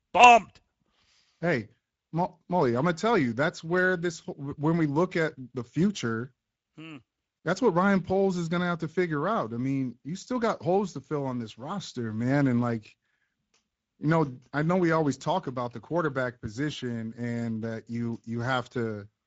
bummed. Hey, Mo- Mully, I'm gonna tell you that's where this when we look at the future, hmm. that's what Ryan Poles is gonna have to figure out. I mean, you still got holes to fill on this roster, man, and like you know, I know we always talk about the quarterback position and that you you have to